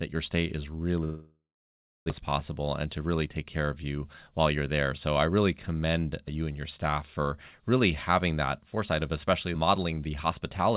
that your stay is really as possible and to really take care of you while you're there. So I really commend you and your staff for really having that foresight of especially modeling the hospitality